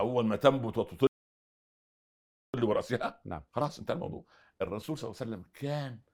اول ما تنبت وتطل براسها نعم خلاص انتهى الموضوع الرسول صلى الله عليه وسلم كان